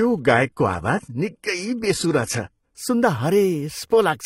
त्यो गायकको आवाज निकै बेसुरा छ। सुन्दा हरेस पो लाग्छ।